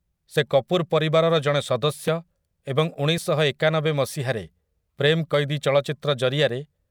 ସେ କପୁର୍ ପରିବାରର ଜଣେ ସଦସ୍ୟ ଏବଂ ଉଣେଇଶଶହଏକାନବେ ମସିହାରେ 'ପ୍ରେମ୍ କୈଦୀ' ଚଳଚ୍ଚିତ୍ର ଜରିଆରେ